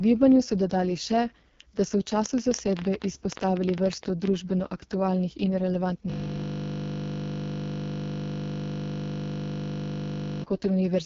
gibanju so dodali še, da so v času zasedbe izpostavili vrsto družbeno aktualnih in relevantnih kot